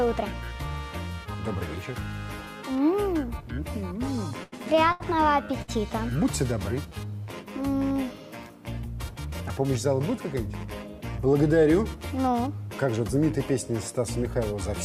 утро. Добрый вечер. М -м м-м-м. -м. Приятного аппетита. Будьте добры. А помощь зала будет какая-нибудь? Благодарю. Ну? Как же, знаменитая песня Стаса Михайлова «За